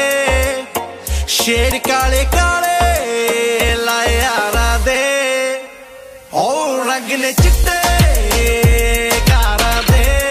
ਸ਼ੇਰ ਕਾਲੇ ਕਾਲੇ ਲਾਇਆਰਾਂ ਦੇ ਹੋ ਰੰਗ ਨੇ ਚਿੱਟੇ